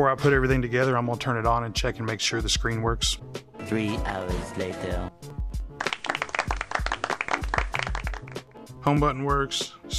I put everything together, I'm gonna turn it on and check and make sure the screen works. Three hours later. Home button works,